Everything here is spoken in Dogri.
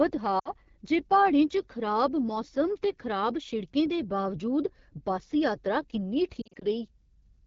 हा जे प्हाड़ें च खराब मौसम ते खराब शिड़कें दे बावजूद बस्स यात्रा किन्नी ठीक रेही!